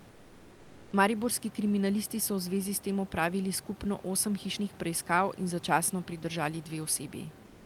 Mariborski kriminalisti so v zvezi s tem opravili skupno osem hišnih preiskav in začasno pridržali dve osebi.